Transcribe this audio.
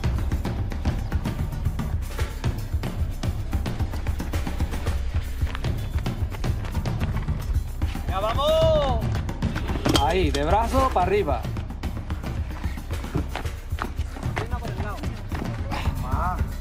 ¡Ya vamos! Ahí, de brazo para arriba.